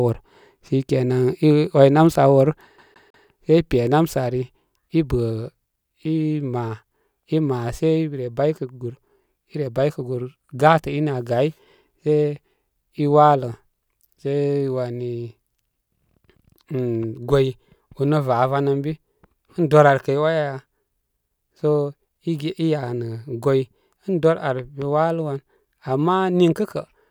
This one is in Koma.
wor shikenan, i wai namsə aa wor, i pe namsə ari i bə, i ma i ma sai i re baykə' gur, i re baykə gur gatə inə aa gay sə i walə sai waninim gwoi ur nə vaavan ən bi ən dor ar kə i wai aya sə i ge i yanə' gwoi ən dor ar be waləwan ama niŋkə' kə'